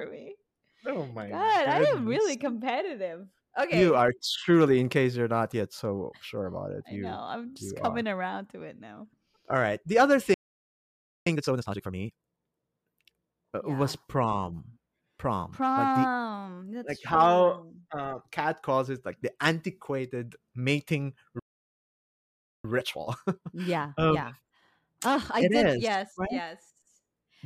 me. Oh my god, goodness. I am really competitive. Okay. You are truly, in case you're not yet so sure about it. You, I know. I'm just coming are. around to it now. All right. The other thing that's so nostalgic for me uh, yeah. was prom. Prom. Prom. Like, the, like how uh, Kat calls it like the antiquated mating ritual. yeah. Um, yeah. Oh, I did. Is, yes. Right? Yes.